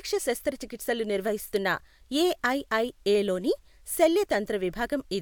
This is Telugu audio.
శస్త్రచికిత్సలు నిర్వహిస్తున్నఏఐఐఏలోని శల్య తంత్ర విభాగం